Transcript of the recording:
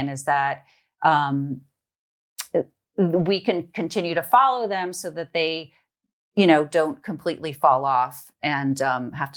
is that um, uh, we can continue to follow them so that they, you know, don't completely fall off and um, have to